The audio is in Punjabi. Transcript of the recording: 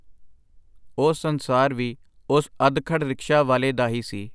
ਉਹ ਸੰਸਾਰ ਵੀ ਉਸ ਅਧਖੜ ਰਿਕਸ਼ਾ ਵਾਲੇ ਦਾ ਹੀ ਸੀ.